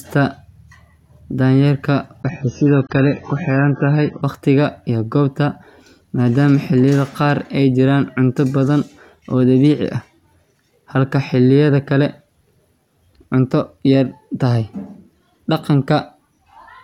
daayeerka waxay sidoo kale ku xiran tahay waqtiga iyo goobta, maadaama xilliyada qaar ay jiraan cunto badan oo dabiici ah halka xilliyada kale cunto yar tahay. Dhaqanka.